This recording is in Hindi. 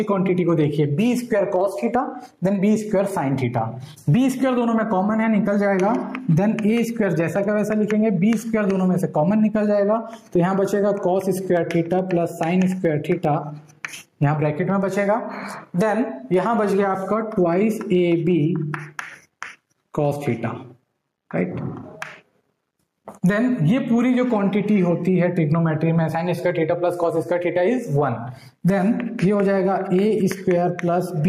क्वांटिटी को देखिए B square cos theta then B square sine theta B square दोनों में कॉमन है निकल जाएगा देन ए स्क्वेयर जैसा का वैसा लिखेंगे बी स्क्वेयर दोनों में से कॉमन निकल जाएगा तो यहाँ बचेगा cos square theta plus sine square theta यहाँ ब्रैकेट में बचेगा देन यहाँ बच गया आपका twice A B cos theta right then ये पूरी जो क्वांटिटी होती है ट्रिग्नोमेट्री में sine square theta plus cos square theta is one then ये हो जाएगा ए स्क्वायर प्लस